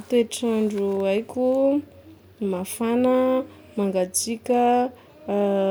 toetrandro haiko: mafana, mangatsiaka,